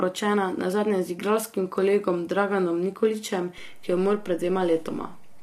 poročena, nazadnje z igralskim kolegom Draganom Nikolićem, ki je umrl pred dvema letoma.